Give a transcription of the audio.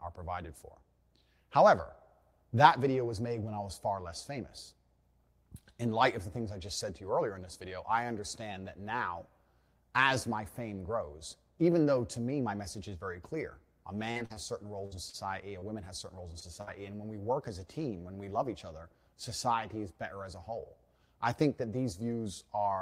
are provided for. However, that video was made when I was far less famous in light of the things I just said to you earlier in this video, I understand that now, as my fame grows, even though to me my message is very clear a man has certain roles in society, a woman has certain roles in society, and when we work as a team, when we love each other, society is better as a whole. I think that these views are